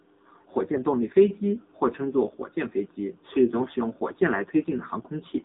火箭动力飞机或称作火箭飞机是一种使用火箭来推进的航空器